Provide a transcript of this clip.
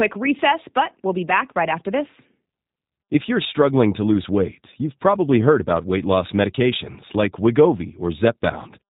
quick recess, but we'll be back right after this. If you're struggling to lose weight, you've probably heard about weight loss medications like Wegovy or Zepbound,